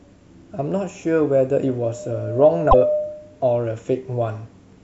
I'm not sure whether it was the wrong number or a fake one